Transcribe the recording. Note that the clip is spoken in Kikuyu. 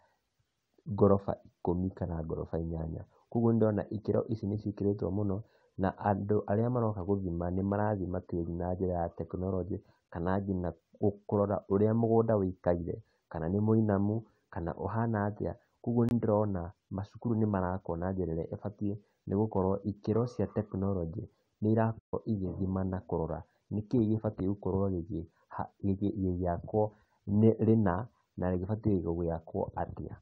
ngoroba ikũmi kana inyanya. Koguo ngona ikĩro ici nĩ ciĩkĩrĩtwo mũno, na andũ arĩa maroka gũthima, nĩmarathima tĩri na njĩra ya tekinoronjĩ, kana kũrora ngina ũrĩa mũgũnda ũikaire; kana nĩ mũinamu, ũhana atĩa. Koguo nĩ ndĩrona macukuru nĩ marakwo na njĩra irĩa ibatiĩ, nĩgũkorwo ikĩro cia tekinoronjĩ nĩ irakorwo igĩthima na kũrora nĩkĩĩ gĩbatĩi gũkorwo gĩgĩakwo rĩna na gĩbatiĩ gũakwo atĩa.